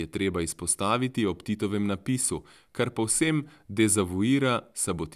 je treba izpostaviti ob Titovem napisu, kar povsem dezavuira